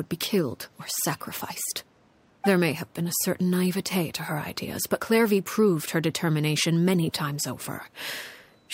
would be killed or sacrificed. There may have been a certain naivete to her ideas, but Clervie proved her determination many times over.